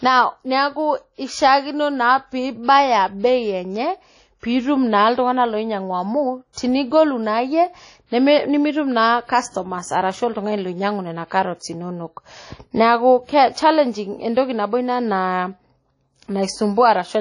Neeku ishaakino naa pibaya bei enye piitum naa iltung'ana ooinyang'u amu tenigolu naa iyie nimitum naa customer oinyang'u nena karot inono neeku